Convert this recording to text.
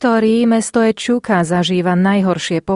Viktórii mesto Ečuka zažíva najhoršie